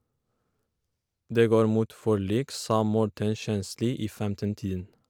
- Det går mot forlik, sa Morten Kjensli i 15-tiden.